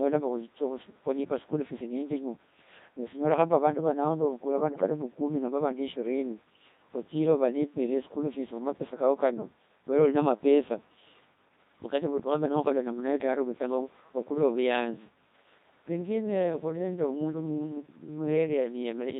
anyola khuthia khulipa school fees ni indinyu, nifinyorekha vandu vano aundi ovukule vandu kumi nomba ishirini, othire ovalipire school fees khumapesa kao kano, khuvera olina mapesa. Ngotukhanga nokhola ovethanga okulire vuyanzi. Pengine khuli nende mundu muyeria yemere